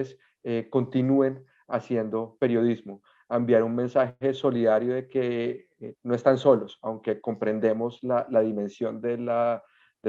eh, continúen haciendo periodismo, enviar un mensaje solidario de que eh, no están solos, aunque comprendemos la, dimensión de la,